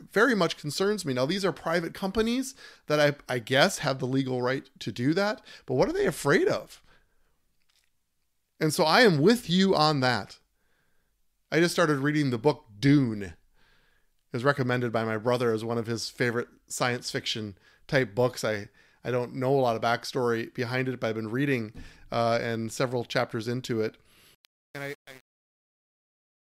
very much concerns me. Now these are private companies that I I guess have the legal right to do that, but what are they afraid of? And so I am with you on that. I just started reading the book Dune. It was recommended by my brother as one of his favorite science fiction type books. I I don't know a lot of backstory behind it, but I've been reading uh, and several chapters into it, and I, I stumbled over a,